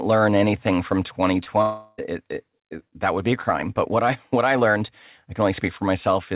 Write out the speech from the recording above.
learn anything from 2020, it, it, it, that would be a crime. But what I what I learned, I can only speak for myself,